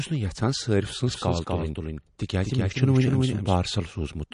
چھس نہٕ یژھان صارِف سٕنز کال تُلٕنۍ تکیازِ مےٚ چھنہٕ ؤنۍ أمۍ سنٛد پارسل سوٗزمت۔